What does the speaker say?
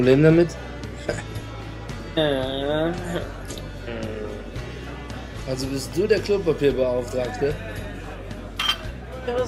Problem damit? Also bist du der Klopapierbeauftragte? Ja, was